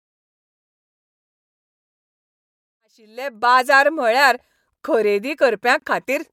हो Chi Minh शारांत रस्त्याकुशीक आशिल्ले बाजार म्हळ्यार खरेदी करप्यांखातीर